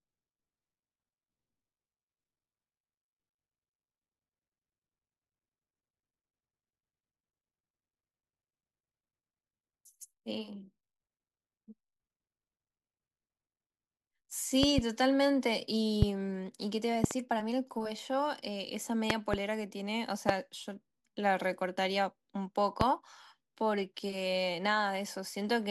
sí. Sí, totalmente. Y, mm, ¿y qué te iba a decir? Para mí el cuello, eh, esa media polera que tiene, o sea, yo la recortaría un poco porque nada de eso. Siento que